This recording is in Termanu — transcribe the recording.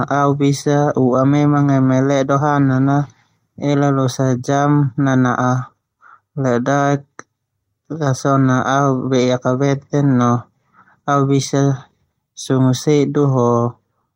au bisa ua memenang neme ledo hanan na ela au losa jam nana'ak ledodaek so na au bei